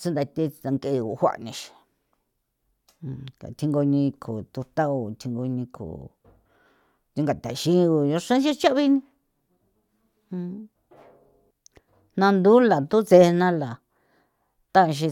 tsunda thi tsang'e o guajne xi ka thingu jni ko thu thau tjingu ni ko thinga thaxigo xro ya cha'ue ni jna nthula thutse na la thaxin